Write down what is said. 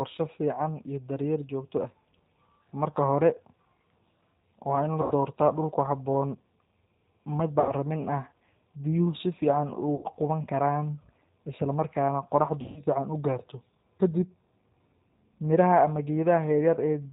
qorshe fiican iyo daryeel joogto ah. Marka hore, waa in la doortaa dhul ku habboon, mid bacrin ah, biyuhu si fiican uga quban karaan, isla markaana qoraxdu fiican u gaarto. Kadib, miraha ama geedaha yar yar ee